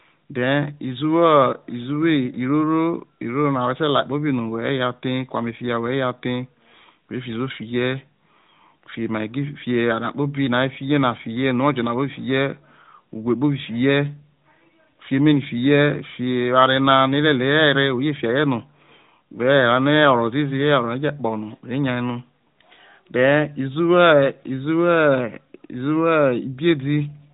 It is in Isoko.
Then iziwo iziwo iroro iroro na we te lai kpobi no whe re re lau ro the kui ame fia we re re ai ro the we uofi izi wifi ye fi amagu fiye fi eware na kpobi no are fi ye na ye uno jo na fa ye ugwo kpobi fi ye fi emeri fi ye fi eware na ne re le lie were we je fia ye no whe here no e hori ziezi je horo no eye kpo no we ve nyai no then iziwo iziwo he iziwo ibiedi